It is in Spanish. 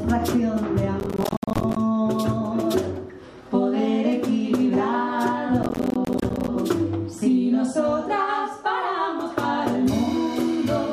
acción de amor.